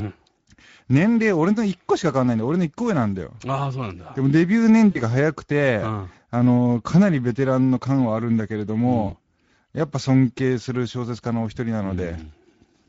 年齢、俺の1個しか変わんないんで、俺の1個上なんだよ。ああ、そうなんだ。でもデビュー年次が早くて、うん、あの、かなりベテランの感はあるんだけれども、うん、やっぱ尊敬する小説家のお一人なので、うん